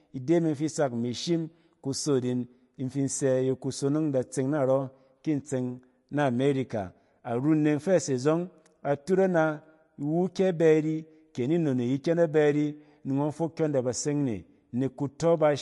ide me yɔng ini shim kusot yin in fi sɛ kusot fi in da tsɛng narɔ kin tsɛng na amerika, aruneng fɛ a se azɔng iwu ke abɛ ari, ke ninon ayi ngɔn kin tsɛng na amerika, aruneng fɛ a se azɔɛng iwu ke abɛ ari, ke ninon ayi ngɔn fok kyɔn da basing ne, nek kutɔ ba